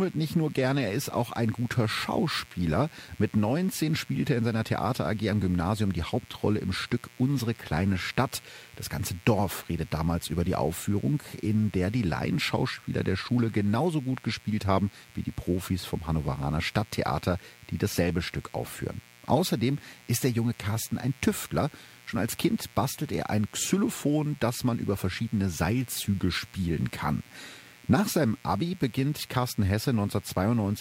nicht nur gerne, er ist auch ein guter Schauspieler. Mit 19 spielte er in seiner Theater AG am Gymnasium die Hauptrolle im Stück Unsere kleine Stadt. Das ganze Dorf redet damals über die Aufführung, in der die Laienschauspieler der Schule genauso gut gespielt haben wie die Profis vom Hannoveraner Stadttheater, die dasselbe Stück aufführen. Außerdem ist der junge Carsten ein Tüftler. Schon als Kind bastelt er ein Xylophon, das man über verschiedene Seilzüge spielen kann. Nach seinem Abi beginnt Carsten Hesse 1992